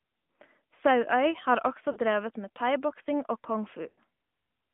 Sauøy har også drevet med thaiboksing og kung-fu.